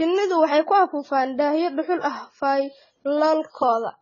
Shinnidu waxay ku afuufaan daahyo dhuxul ah faylalkooda